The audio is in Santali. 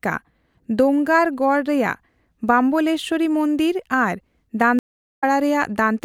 ᱞᱮᱠᱟ ᱫᱳᱝᱜᱟᱨᱜᱚᱲ ᱨᱮᱭᱟᱜ ᱵᱟᱢᱵᱚᱞᱮᱥᱣᱚᱨᱤ ᱢᱚᱱᱫᱤᱨ ᱟᱨ ᱫᱟᱱᱛᱮᱣᱟᱲᱟ ᱨᱮᱭᱟᱜ